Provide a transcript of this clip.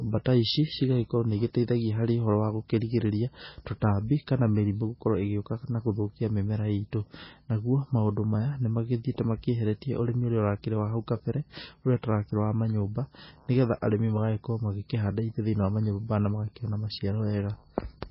nyũmba ta icicigagĩkorwo nĩ iteithagia harĩ ũhoro wa gũkĩrigĩrĩria tutambi kana mĩrimũ gũkorwo ĩgĩũka na gũthũkia mĩmera itũ, nagũo maũndũ maya nĩ magĩthiĩte makĩeheretie ũrĩmi ũrĩa ũrakĩrĩ wa hau kambere ũrĩa ũtarakĩrĩ wa manyũmba nĩgetha arĩmi magagĩkorwo magĩkĩhanda indo thĩinĩ wa manyũmba na magakĩona maciaro wega.